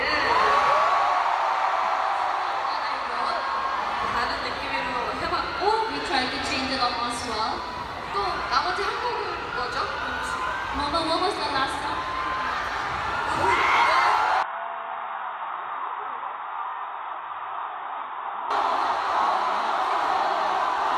다른 느낌으로 해봤고 We tried to change it up as well. 또 나머지 한 곡은 뭐죠? 뭐뭐 뭐뭐 the last song?